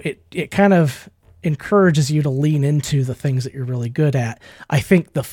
it it kind of encourages you to lean into the things that you're really good at. I think the